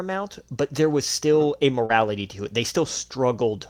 paramount but there was still a morality to it they still struggled